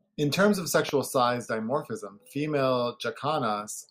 In terms of sexual size dimorphism, female jacanas are